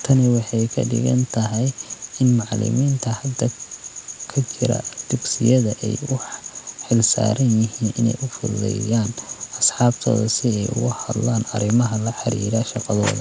Tani waxay ka dhigan tahay in macallimiinta hadda ka jira dugsiyada ay u xilsaaran yihiin inay u fududeeyaan asxaabtooda si ay uga hadlaan arrimaha la xiriira shaqadooda.